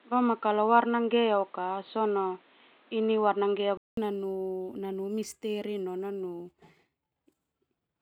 Warna nggeok nanu misteri.